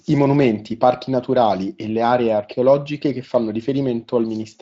I monumenti, parchi naturali e le aree archeologiche che fanno riferimento al Ministero